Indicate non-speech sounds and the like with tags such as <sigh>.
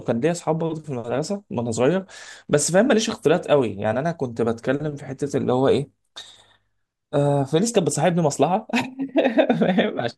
كان ليا اصحاب برضه في المدرسه وانا صغير بس فاهم ماليش اختلاط قوي يعني انا كنت بتكلم في حته اللي هو ايه آه، فلوس كانت بتصاحبني مصلحة <laughs> فاهم عشان